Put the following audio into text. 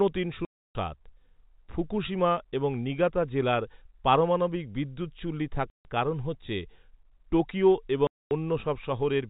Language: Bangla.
তিন শূন্য সাত, ফুকুশিমা এবং নিগাতা জেলার পারমাণবিক বিদ্যুৎ চুল্লি থাকার কারণ হচ্ছে, টোকিও এবং অন্য সব বড় শহরের